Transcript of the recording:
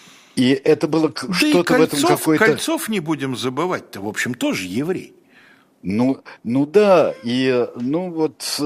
И это было да что-то в этом какое-то... Кольцов не будем забывать-то, в общем, тоже еврей. Ну, ну да, и ну вот